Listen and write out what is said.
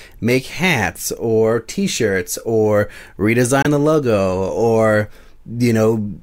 make hats or t shirts or redesign the logo or, you know,